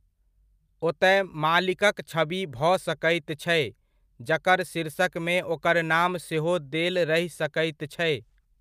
ओतय मालिकक छवि भऽ सकैत छै, जकर शीर्षकमे ओकर नाम सेहो देल रहि सकैत छै।